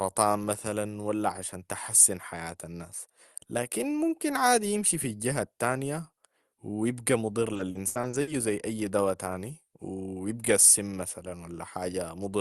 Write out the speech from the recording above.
الصرطان مثلاً ولا عشان تحسن حياة الناس، لكن ممكن عادي يمشي في الجهة التانية و يبقى مضر للإنسان زيه زي أي دواء تاني و يبقى سم مثلاً ولا حاجة